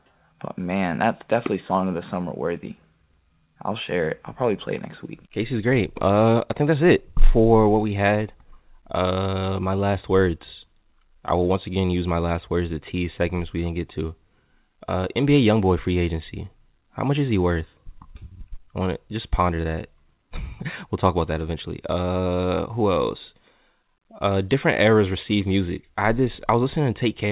But man, that's definitely song of the summer worthy. I'll share it. I'll probably play it next week. KayCyy's great. Uh I think that's it for what we had. Uh my last words. I will once again use my last words to tease segments we didn't get to. Uh, NBA YoungBoy free agency. How much is he worth? I want to just ponder that. we'll talk about that eventually. Uh, who else? Uh, different eras receive music. I had this. I was listening to Take Care,